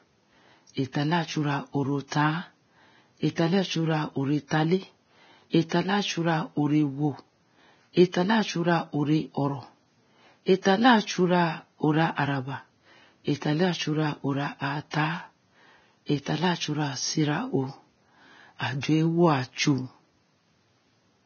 e Haā leē a-chuu a-ō re o Haā e Haā leē a-chuu a-ō re Haā leē e Haā leē a-chuu a-ō re e-wo e Haā leē a-chuu ā-ō re ō-ro e Haā leē a-chuu ā-ō re aā ra ba e Haā leē a-chuu a-ō re aā ō e Haā leē a-chuu re siē ra ō ā-j̄u ē-wo a-chuu